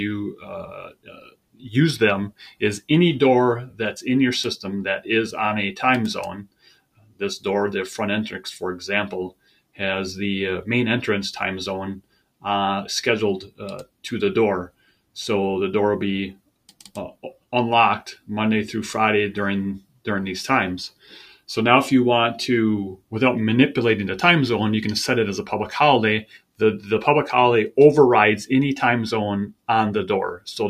you uh, uh, use them is any door that's in your system that is on a time zone. This door, the front entrance, for example, has the uh, main entrance time zone uh, scheduled uh, to the door. So the door will be unlocked Monday through Friday during, during these times. So now if you want to, without manipulating the time zone, you can set it as a public holiday. The, the public holiday overrides any time zone on the door, so